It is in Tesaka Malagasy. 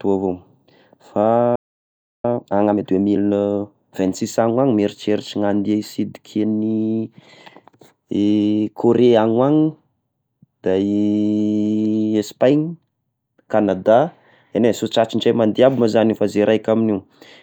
avao, fa agny amy deux mille vingt six agny ho agny mieritreritry handeha hisidika any i Korea agny ho agny, da i Espagne, Canada, egny eh sy ho tratra indray mandeha aby moa zagny io fa izay raika amign'io,